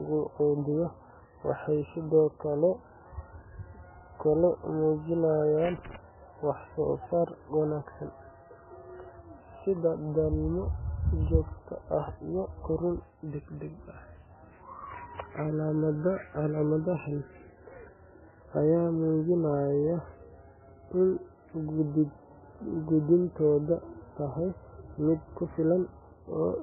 quudiyo, waxay sidoo kale muujinayaan wax-soo-saar wanaagsan, sida dhalmo joogto ah iyo korriin degdeg ah. Calaamadahan ayaa muujinaya in quudintoodu tahay mid ku filan oo